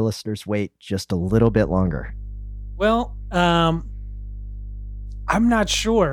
listeners wait just a little bit longer? Well, um, I'm not sure.